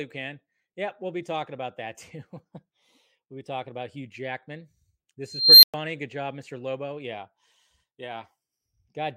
we can. Yep, yeah, we'll be talking about that too. we'll be talking about Hugh Jackman. This funny. Good job, Mr. Lobo. Yeah. Yeah. God